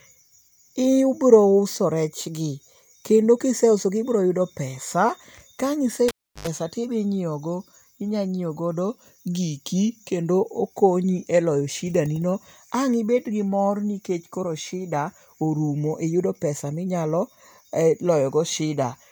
ibiro uso rechgi kendo kise usogi ibiro yudo pesa, ka ang' iseyudo pesa to idhi ng'iewogo giki kendo okonyi eloyo shida nigo, ang' nibed gi mor nikech koro sida orumo,